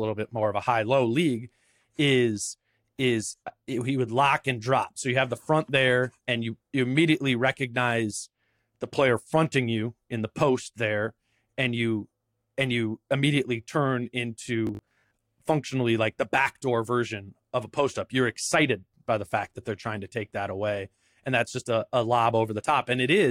little bit more of a high low league, is is he would lock and drop. So you have the front there, and you, you immediately recognize the player fronting you in the post there, and you and you immediately turn into functionally like the backdoor version of a post up. You're excited by the fact that they're trying to take that away. And that's just a, a lob over the top. And it is